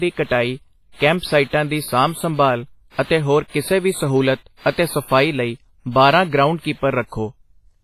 ਦੀ ਕਟਾਈ, ਕੈਂਪ-ਸਾਈਟਾਂ ਦੀ ਸਾਂਭ ਸੰਭਾਲ ਅਤੇ ਹੋਰ ਕਿਸੇ ਵੀ ਸਹੂਲਤ ਅਤੇ ਸਫ਼ਾਈ ਲਈ ਬਾਰਾਂ ਗਰਾਊਂਡਕੀਪਰ ਰੱਖੋ।